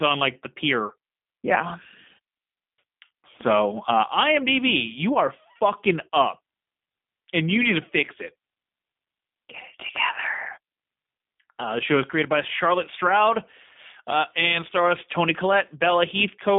on like the pier. Yeah. So uh, IMDb, you are fucking up, and you need to fix it. Get it together. Uh, the show is created by Charlotte Stoudt, uh, and stars Toni Collette, Bella Heathcote,